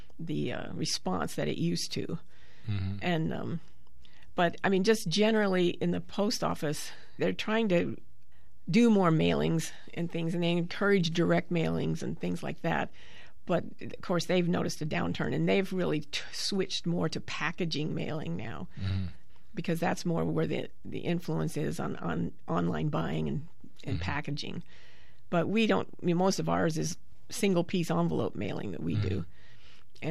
the uh, response that it used to. Mm-hmm. And um, but I mean, just generally in the post office, they're trying to do more mailings and things, and they encourage direct mailings and things like that. But of course, they've noticed a downturn, and they've really t- switched more to packaging mailing now, mm-hmm. because that's more where the the influence is on on online buying and and mm-hmm. packaging. But we don't. I mean, most of ours is single piece envelope mailing that we mm-hmm. do,